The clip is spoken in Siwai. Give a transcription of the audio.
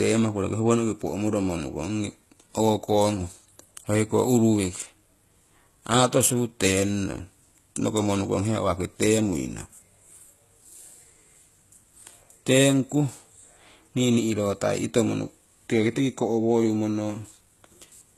tee'maku roki howonoki po'moromo nuukong ongi o'ko ngung hoiko uuruwii ki aatoshu teennong, nokomonukong hiya uwaki tee'muinong teengku nii nihrotai itomo roki ko'woyo monongu